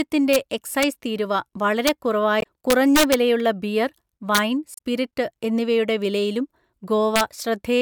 മദ്യത്തിന്റെ എക്സൈസ് തീരുവ വളരെ കുറവായതിനാൽ കുറഞ്ഞ വിലയുള്ള ബിയർ, വൈൻ, സ്പിരിറ്റ് എന്നിവയുടെ വിലയിലും ഗോവ ശ്രദ്ധേയമാണ്.